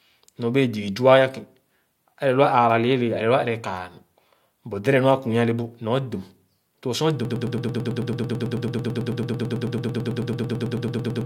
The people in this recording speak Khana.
. Nɔr bẽẽ zii zua ã ké, ẽrẽ lõõ ã ããra lɛ̃ẽlẽẽ á ẽrẽ káánu but dɛdɛɛn nu ã kwi ale bu nɔr dum. So sor dum